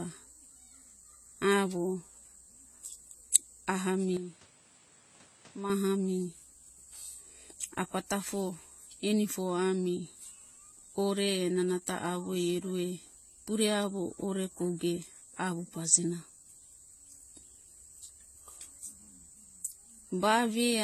avo aha mi maha mi apa tafo enifo ami ore enanata awo ierue pure awo ore kouge awo pazena ba ve